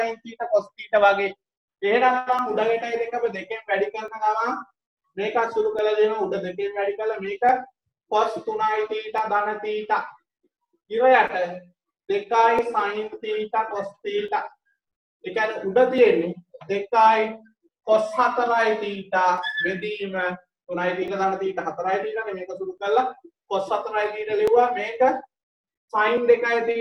sin theta cos theta වගේ එහෙනම් උඩගෙටයි දෙකම දෙකෙන් වැඩි කරන ගමන් මේක සුළු කළ දෙන උඩ දෙකෙන් වැඩි කළා මේක cos 3යි theta ධන theta ඉවයට 2යි sin theta cos theta ඒ කියන්නේ උඩ තියෙන්නේ 2යි cos 4යි තීටා බෙදීම 3යි තීට ගන්න තීට 4යි තීටනේ මේක සුදු කරලා cos 4යි තීට ලිව්වා මේක sin 2යි තීට